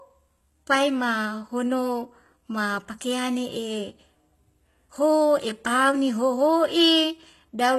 paima hono ma pakeyane e ho'epauni hoho'ii